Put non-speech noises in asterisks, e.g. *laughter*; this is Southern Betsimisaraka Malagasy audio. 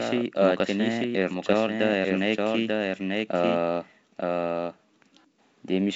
*hesitation* tenisy, mocassin, air jord, air nike, *hesitation*